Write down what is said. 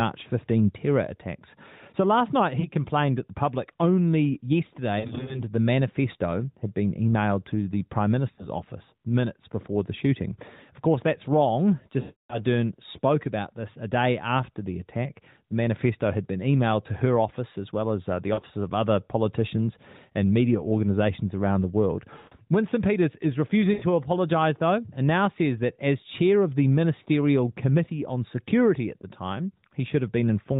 March 15 terror attacks. So last night he complained that the public only yesterday learned the manifesto had been emailed to the Prime Minister's office minutes before the shooting. Of course, that's wrong. Jacinda Ardern spoke about this a day after the attack. The manifesto had been emailed to her office as well as uh, the offices of other politicians and media organisations around the world. Winston Peters is refusing to apologise, though, and now says that as chair of the Ministerial Committee on Security at the time, he should have been informed